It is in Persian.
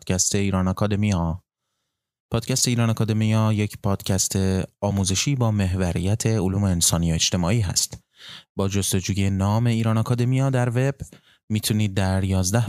پادکست ایران ها پادکست ایران ها یک پادکست آموزشی با محوریت علوم انسانی و اجتماعی هست با جستجوی نام ایران آکادمیا در وب میتونید در 11